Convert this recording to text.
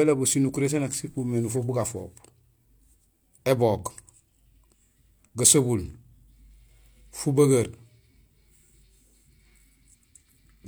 bélobul sinukuréén sanja sipur mé nufuk bu gafoop; ébook, gasobul, fubegeer,